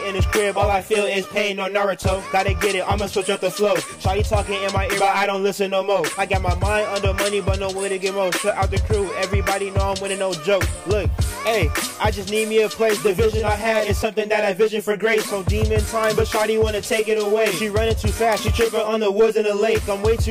in this crib, all I feel is pain on Naruto. Gotta get it, I'ma switch up the flow. Shoddy talking in my ear, but I don't listen no more. I got my mind under money, but no way to get more. Shut out the crew. Everybody know I'm winning no joke. Look, Hey, I just need me a place. The vision I had is something that I vision for grace. So demon time, but Shotty wanna take it away. She running too fast, she tripping on the woods and the lake. I'm way too